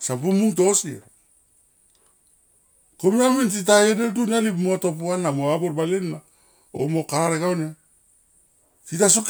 Sompu munto sier komia min tita ye deltu aunia li mo to pua na mo habor bale na o mo karavek aun ni te ta soke